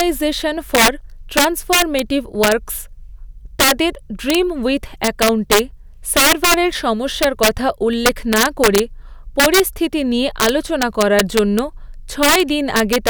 organisation for transformative works, তাদের Dreamwidth অ্যাকাউন্টে সার্ভারের সমস্যার কথা উল্লেখ না করে, পরিস্থিতি নিয়ে আলোচনা করার জন্য ছয় দিন আগে